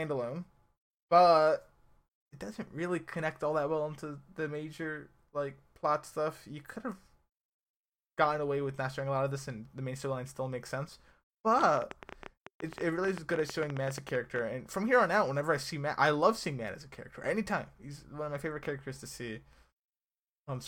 standalone, but it doesn't really connect all that well into the major like plot stuff. You could have gotten away with not showing a lot of this, and the main storyline still makes sense. But it, it really is good at showing Matt as a character. And from here on out, whenever I see Matt, I love seeing Matt as a character. Anytime he's one of my favorite characters to see on